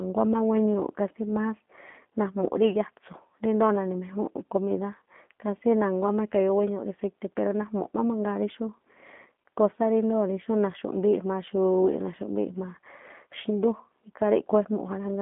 na̱nguá má wéñuuꞌ kasí más najmu̱ꞌ rí yatsu̱n ríndoo̱ nani̱ méjúnꞌkomidá kasí na̱nguá má eka̱yóó wéñuuꞌ rí aséi̱te, pero najmu̱ꞌ má mangaa rí xú kósá rí xú na̱xu̱mbii̱ꞌ jma̱a xu̱wiꞌ, na̱xu̱mbii̱ꞌ xndú ikhaa riꞌkhui̱ ejmu̱ꞌ ja